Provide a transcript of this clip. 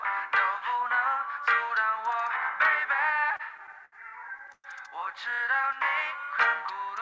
都不能阻挡我，baby。我知道你很孤独，